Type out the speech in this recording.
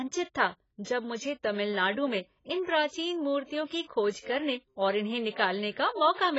था जब मुझे तमिल नाडु में इन प्राचीन मूर्तियों की खोज करने और इन्हें निकालने का मौका